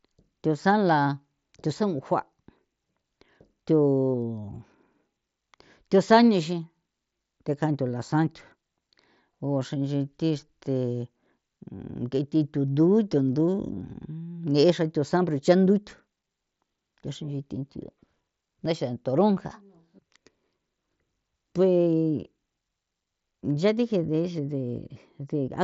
Thusala thusan ngujua thu thusanixi nthe kanthu la tsjatho o xrenchi thi este nge thi thudu thundu nge xra thusan pero cha nduthu kexre thinthu'e naxa toronja pues ya dije de ese de